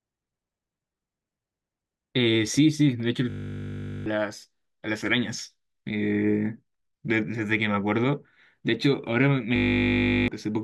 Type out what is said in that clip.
Eh, sí, sí, de hecho le las, a las arañas. Eh, de- desde que me acuerdo. De hecho, ahora me, me porque hace poco